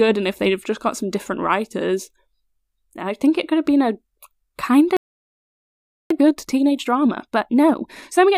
good, and if they've just got some different writers, I think it could have been a kind of good teenage drama, but no. So then we get